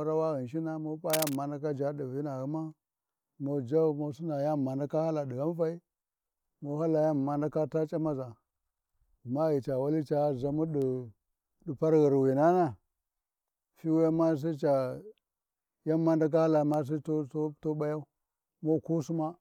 Ghishina muɓa yan ma ndaka ʒha ɗi Vinaghima mu ʒhau, mu sing yi ni bu ma ndaka hala ɗi ghinfai, mu hala yan ma ndaka taa c’amaza j gma ghi ca wali ca ʒamuɗi par ghirwinana, fi wiyi Saima ta yani bu ma ndaka hala Sai tu ɓayau, wuku-si ma,